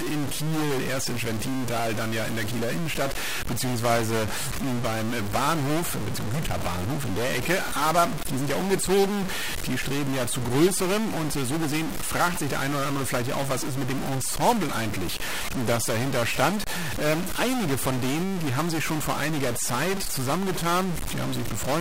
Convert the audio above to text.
in Kiel. Erst in Schwentinental, dann ja in der Kieler Innenstadt, beziehungsweise hm, beim äh, Bahnhof, äh, beziehungsweise Güterbahnhof in der Ecke. Aber die sind ja umgezogen, die streben ja zu Größerem. Und äh, so gesehen fragt sich der eine oder andere vielleicht ja auch, was ist mit dem Ensemble eigentlich, das dahinter stand. Ähm, einige von denen, die haben sich schon vor einiger Zeit zusammengetan, die haben sich befreundet